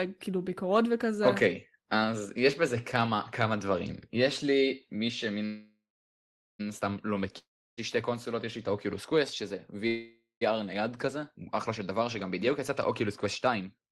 כאילו ביקורות וכזה. אוקיי אז יש בזה כמה כמה דברים יש לי מי שמן סתם לא מכיר לי שתי קונסולות יש לי את האוקיולוס קווסט שזה VR נייד כזה אחלה של דבר שגם בדיוק יצא את האוקולוס קווסט 2